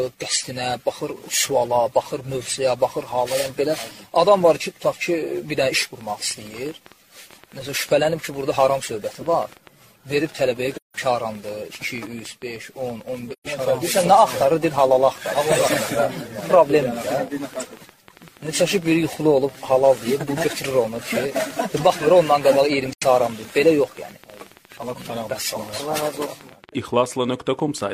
qəsdinə, baxır suala, baxır mövzuya, baxır hala. Yəni belə adam var ki, tutaq ki, bir dənə iş qurmaq istəyir. Məsələn, şübhələnib ki, burada haram söhbəti var. Verib tələbəyə ki, haramdır. 2, 3, 5, 10, 15 haram. Deyirsən, nə axtarır? Deyir, halal axtarır. Problem yox. Çaşı biri yuxulu olub halal deyib, bu götürür onu ki, baxmır ondan qabaq 20 haramdır. Belə yox yəni. Allah qutaraq bəs salam. İhlasla.com